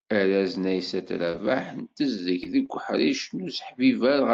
Arraz n Aysat Rabaḥ n tezdeg deg uḥric n useḥbiber